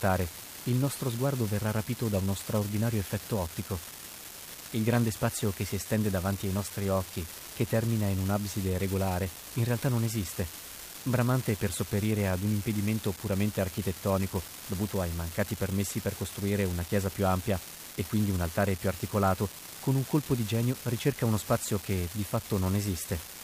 l'altare, il nostro sguardo verrà rapito da uno straordinario effetto ottico. Il grande spazio che si estende davanti ai nostri occhi, che termina in un'abside regolare, in realtà non esiste. Bramante per sopperire ad un impedimento puramente architettonico dovuto ai mancati permessi per costruire una chiesa più ampia e quindi un altare più articolato, con un colpo di genio ricerca uno spazio che di fatto non esiste.